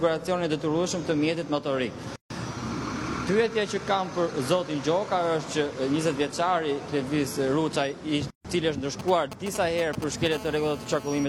siguracionit e të rrushëm të mjetit motorikë. Pyetja që kam për Zotin Gjoka është që 20 vjeçari Klevis Rucaj, i cili është ndërshkuar disa herë për shkelje të rregullat të çarkullimit